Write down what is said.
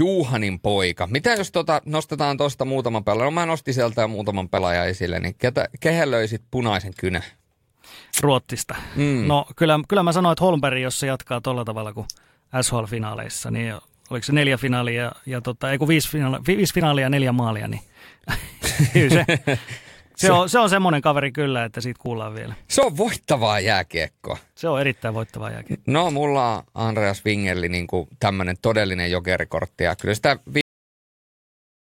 Juhanin poika. Mitä jos tota, nostetaan tuosta muutaman pelaajan? No mä nostin sieltä muutaman pelaajan esille, niin ketä, kehen löysit punaisen kynä? Ruottista. Mm. No kyllä, kyllä mä sanoin, että Holmberg, jos se jatkaa tuolla tavalla kuin SHL-finaaleissa, niin oliko se neljä finaalia, ja tota, ei kun viisi finaalia, viisi finaalia ja neljä maalia, niin se, se, on, se on semmoinen kaveri kyllä, että siitä kuullaan vielä. Se on voittavaa jääkiekkoa. Se on erittäin voittavaa jääkiekkoa. No, mulla on Andreas Wingelli niin tämmöinen todellinen jokerikortti. Ja kyllä sitä